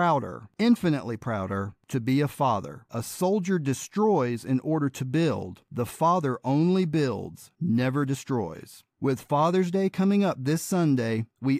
prouder, infinitely prouder, to be a father. A soldier destroys in order to build. The father only builds, never destroys. With Father's Day coming up this Sunday, we